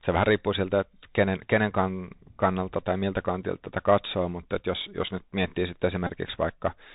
se vähän riippuu siltä, että kenen, kenen kan, kannalta tai miltä kantilta tätä katsoo, mutta että jos, jos nyt miettii sitten esimerkiksi vaikka